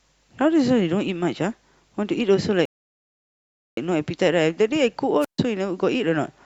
nowadays also you don't eat much ah want to eat also like no appetite right that day I cook all also got eat or not